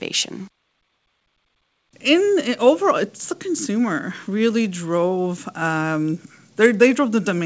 innovation? In, in overall, it's the consumer really drove. Um, they drove the